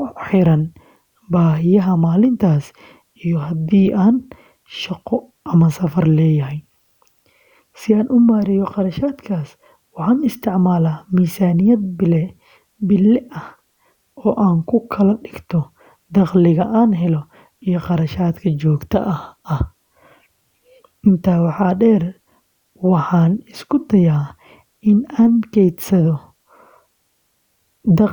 xiran baahiyaha maalintaas iyo haddii aan shaqo ama safar leeyahay. Si aan u maareeyo kharashaadkaas, waxaan isticmaalaa miisaaniyad bille ah oo aan ku kala dhigto dakhliga aan helo iyo kharashaadka joogtada ah. Intaa waxaa dheer, waxaan isku dayaa in aan kaydsado